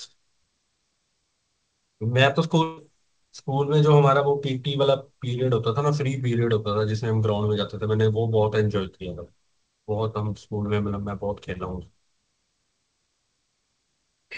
मैं तो स्कूल में स्कूल में जो हमारा वो पीटी वाला पीरियड होता था ना फ्री पीरियड होता था जिसमें हम ग्राउंड में जाते थे मैंने वो बहुत एंजॉय किया था बहुत हम स्कूल में मतलब मैं बहुत खेला हूँ